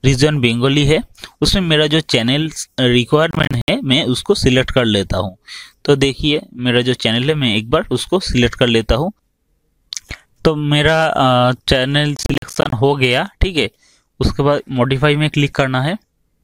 reason Bengali है उसमें मेरा जो चैनल रिक्वायरमेंट है मैं उसको सिलेक्ट कर लेता हूँ तो देखिए मेरा जो चैनल है मैं एक बार उसको सिलेक्ट कर लेता हूँ तो मेरा चैनल सिलेक्शन हो गया ठीक है उसके बाद मॉडिफाई में क्लिक करना है